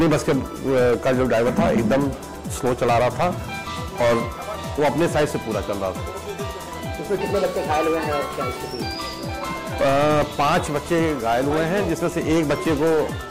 बस के का जो ड्राइवर था एकदम स्लो चला रहा था और वो अपने साइड से पूरा चल रहा था उसमें कितने बच्चे घायल हुए हैं क्या स्थिति पाँच बच्चे घायल हुए हैं जिसमें से एक बच्चे